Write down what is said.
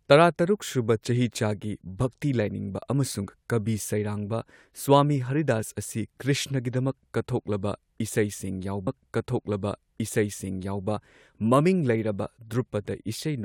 ꯇꯔꯥꯇꯔꯨꯛ ꯁꯨꯕ ꯆꯍꯤꯆꯥꯒꯤ ꯚꯛꯇꯤ ꯂꯥꯏꯅꯤꯡꯕ ꯑꯃꯁꯨꯡ ꯀꯕꯤ ꯁꯩꯔꯥꯡꯕ ꯁ꯭ꯋꯥꯃꯤ ꯍꯔꯤꯗꯥꯁ ꯑꯁꯤ ꯀ꯭ꯔꯤꯁꯅꯒꯤꯗꯃꯛ ꯀꯠꯊꯣꯛꯂꯕ ꯏꯁꯩꯁꯤꯡ ꯌꯥꯎꯕ ꯃꯃꯤꯡ ꯂꯩꯔꯕ ꯙ꯭ꯔꯨꯄꯗ ꯏꯁꯩ